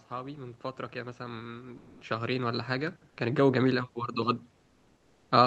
اصحابي من فتره كده مثلا شهرين ولا حاجه كان الجو جميل قوي برضه غد...